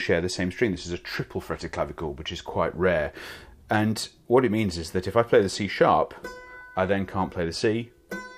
share the same string. This is a triple fretted clavichord, which is quite rare. And what it means is that if I play the C sharp, I then can't play the C,